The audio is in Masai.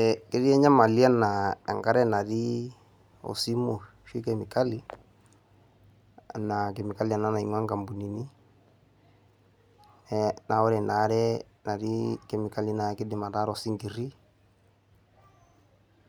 Eeeh ketii enyamali enaa ankare natii osimu ashu [ kemikali. Enaa kemikali ena naing`uaa nkampunini naa ore ina are natii kemikali naa keidim ataara osinkirri